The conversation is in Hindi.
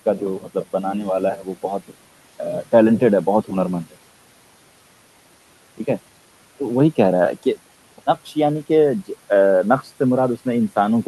इसका जो मतलब बनाने वाला है वो बहुत टैलेंटेड है बहुत हुनरमंद है ठीक है तो वही कह रहा है कि नक्श यानी कि ज- अ, नक्श से मुराद उसने इंसानों को